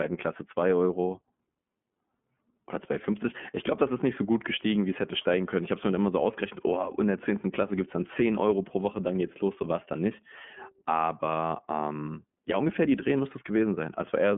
zweiten Klasse zwei Euro oder 2,50. Ich glaube, das ist nicht so gut gestiegen, wie es hätte steigen können. Ich habe es mir immer so ausgerechnet, oh, in der 10. Klasse gibt es dann 10 Euro pro Woche, dann geht's los, so war es dann nicht. Aber ähm, ja, ungefähr die Dreh müsste es gewesen sein. Also es war eher